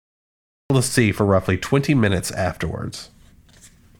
and to see for roughly 20 minutes afterwards.